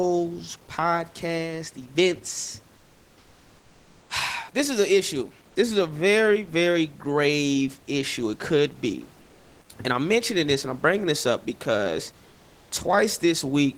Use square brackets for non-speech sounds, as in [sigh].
shows, podcasts, events. [sighs] This is an issue. This is a very, very grave issue. It could be. And I'm mentioning this and I'm bringing this up because twice this week